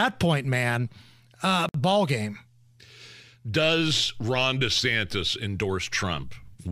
that point, man, uh, ball game. Does Ron DeSantis endorse Trump